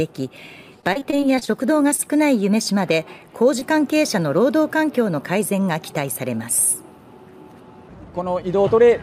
でき売店や食堂が少ない夢島で工事関係者の労働環境の改善が期待されますこの移動トレ